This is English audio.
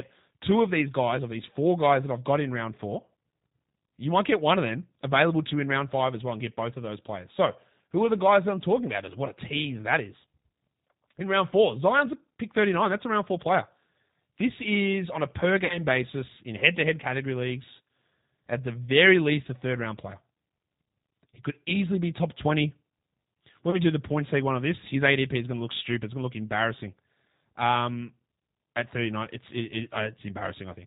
two of these guys, of these four guys that I've got in round four, you might get one of them available to you in round five as well and get both of those players. So, who are the guys that I'm talking about? Is what a tease that is. In round four, Zion's a pick 39. That's a round four player. This is on a per game basis in head to head category leagues, at the very least, a third round player. He could easily be top 20. When do the points league one of this, his ADP is going to look stupid. It's going to look embarrassing. Um, at 39, it's it, it, uh, it's embarrassing, I think.